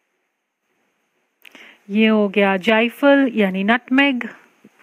ये हो गया जायफल यानी नटमेग